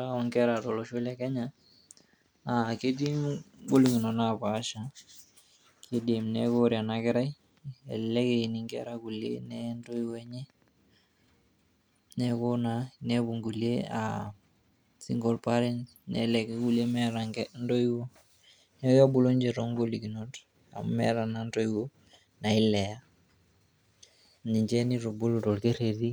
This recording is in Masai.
onkera tolosho le kenya naa ketii ingolikinot napaasha kidim neeku ore ena kerai elelek eini inkera kulie neye intoiwuo enye neeku naa, inepu inkulie uh, single parents nelelek ake kulie meeta intoiwuo neeku kebulu ninche tongolikinot amu meeta naa intoiwuo nailea niche nitubulu tolkerreti